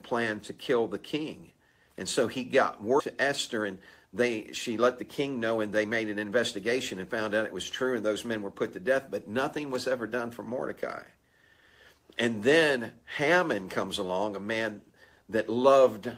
plan to kill the king. And so he got word to Esther and they she let the king know and they made an investigation and found out it was true and those men were put to death but nothing was ever done for mordecai and then haman comes along a man that loved